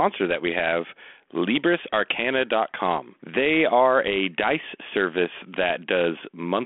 sponsor that we have, LibrisArcana.com. They are a dice service that does